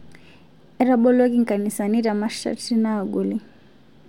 Etaboloki nkanisani te masharti naagoli